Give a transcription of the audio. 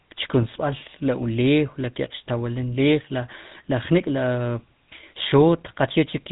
chkunsb'al la ulew la ke'q xtawalen leej la, la jnik' la xoot qaqche chik